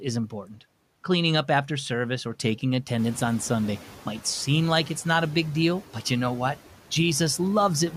is important. Cleaning up after service or taking attendance on Sunday might seem like it's not a big deal, but you know what? Jesus loves it